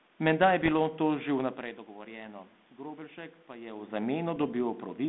Menda je bilo to že vnaprej dogovorjeno, Grobelšek pa je v zameno dobil